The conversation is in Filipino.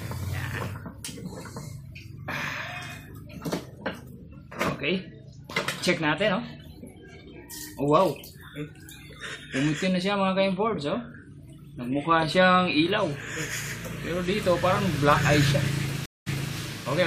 okay Check natin, no? Oh. oh wow. Pumunti na siya mga ka-informs, oh. Nagmukha siyang ilaw. Pero dito, parang black eye siya. Okay,